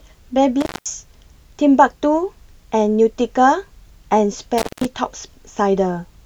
Babyliss Timbuk two and Nautica and Sperry Tops Sider